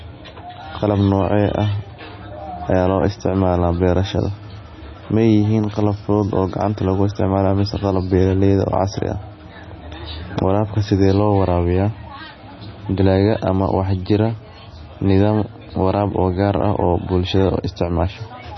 medicine qalab fudud ee gacanta lagu istimala mase waa qalab beera leyda oo casri ah waxabka se lo warabiya,